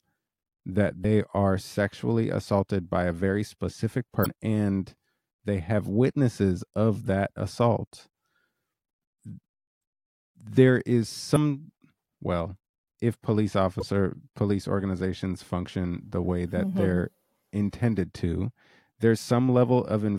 that they are sexually assaulted by a very specific person and they have witnesses of that assault, there is some, well, if police officer police organizations function the way that mm-hmm. they're intended to there's some level of